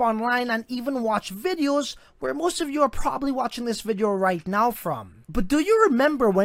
online, and even watch videos where most of you are probably watching this video right now from. But do you remember when